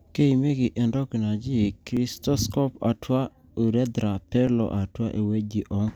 keimieki entoki naaji cystoscope atua urethra pelo atua eweuji